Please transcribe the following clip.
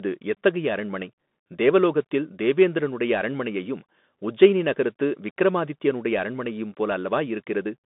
இது எத்தகைய அரண்மனை தேவலோகத்தில் தேவேந்திரனுடைய அரண்மனையையும் உஜ்ஜயினி நகரத்து விக்ரமாதித்யனுடைய அரண்மனையும் போல அல்லவா இருக்கிறது.